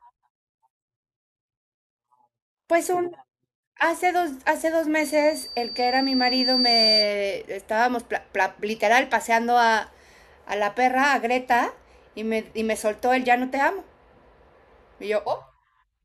Pues un, hace dos, hace dos meses el que era mi marido me estábamos pla- pla- literal paseando a, a la perra, a Greta, y me, y me soltó el ya no te amo. Y yo, oh,